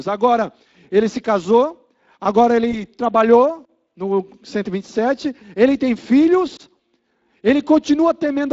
Agora, ele se casou, agora ele trabalhou, no 127, ele tem filhos, ele continua temendo